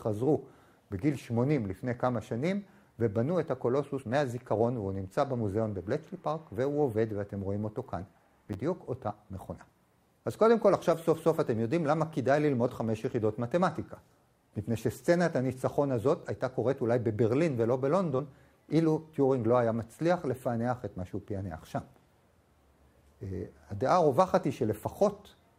חזרו בגיל 80 לפני כמה שנים, ובנו את הקולוסוס מהזיכרון, והוא נמצא במוזיאון בבלצ'לי פארק, והוא עובד, ואתם רואים אותו כאן. בדיוק אותה מכונה. אז קודם כל, עכשיו סוף סוף אתם יודעים למה כדאי ללמוד חמש יחידות מתמטיקה. מפני שסצנת הניצחון הזאת הייתה קורית אולי בברלין ולא בלונדון, אילו טיורינג לא היה מצליח לפענח את מה שהוא פענח שם. אה, הדעה הרווחת היא שלפחות